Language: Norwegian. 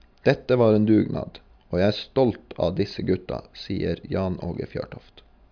Dette var en dugnad, og jeg er stolt av disse gutta, sier Jan Åge Fjørtoft.